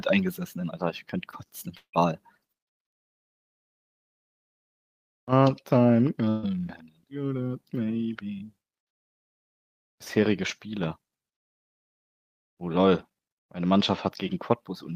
Alteingesessenen. Alter, ich könnte kotzen im Strahl. Part-time, ähm. maybe. Bisherige Spiele. Oh lol. Meine Mannschaft hat gegen Cottbus